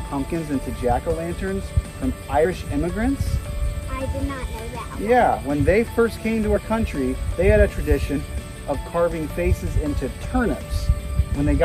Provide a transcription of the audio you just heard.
pumpkins into jack-o'-lanterns from Irish immigrants? did not know that. Yeah, when they first came to our country, they had a tradition of carving faces into turnips. When they